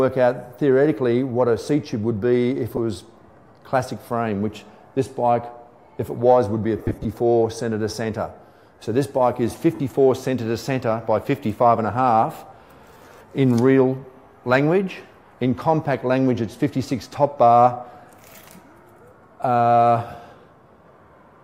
work out theoretically what a seat tube would be if it was classic frame, which this bike, if it was, would be a 54 center to center. So this bike is 54 center to center by 55 and a half, in real language. In compact language, it's 56 top bar uh,